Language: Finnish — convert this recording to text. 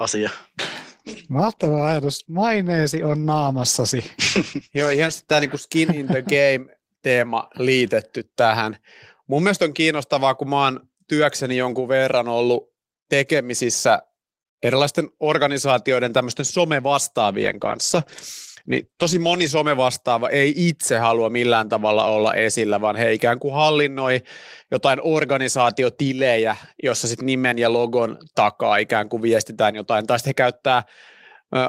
asia. Mahtava ajatus. Maineesi on naamassasi. Joo, hienosti tämä niin skin in the game teema liitetty tähän. Mun mielestä on kiinnostavaa, kun mä oon työkseni jonkun verran ollut tekemisissä erilaisten organisaatioiden tämmöisten somevastaavien kanssa – niin tosi moni somevastaava ei itse halua millään tavalla olla esillä, vaan he ikään kuin hallinnoi jotain organisaatiotilejä, jossa sitten nimen ja logon takaa ikään kuin viestitään jotain, tai sitten he käyttää